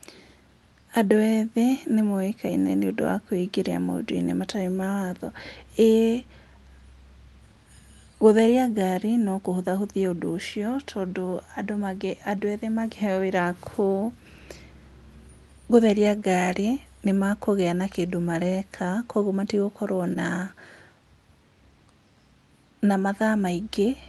Andũ ethĩ nĩ moĩkaine nĩ ũndũ wa kwĩingĩria maũndũ-inĩ matarĩ ma watho. Ĩĩ gũtheria ngari no kũhũthahũthie ũndũ ũcio, tondũ andũ athĩ mangĩheo gũtheria ngari no makorwo harĩ na ũndũ mareka kwoguo matigũkorwo na mathaa maingĩ